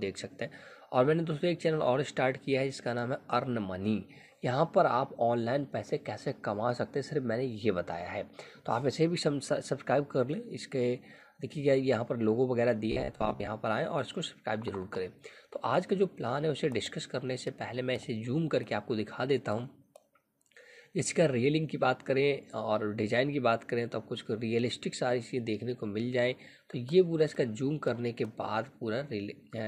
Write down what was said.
देख सकते हैं और मैंने दोस्तों एक चैनल और स्टार्ट किया है जिसका नाम है अर्न मनी यहाँ पर आप ऑनलाइन पैसे कैसे कमा सकते हैं सिर्फ मैंने ये बताया है तो आप इसे भी सब्सक्राइब कर लें इसके देखिए क्या यहाँ पर लोगो वगैरह दिया है तो आप यहाँ पर आएँ और इसको सब्सक्राइब जरूर करें तो आज का जो प्लान है उसे डिस्कस करने से पहले मैं इसे जूम करके आपको दिखा देता हूँ इसका रेलिंग की बात करें और डिज़ाइन की बात करें तो आपको इसको रियलिस्टिक सारी चीज़ें देखने को मिल जाए तो ये पूरा इसका जूम करने के बाद पूरा